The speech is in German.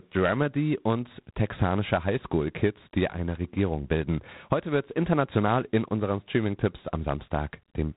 Dramedy und texanische Highschool-Kids, die eine Regierung bilden. Heute wird es international in unseren Streaming-Tipps am Samstag, dem